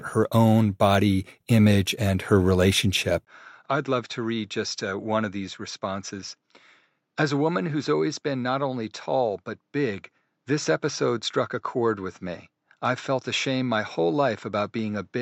her own body image and her relationship. I'd love to read just uh, one of these responses. As a woman who's always been not only tall but big, this episode struck a chord with me. I've felt ashamed my whole life about being a big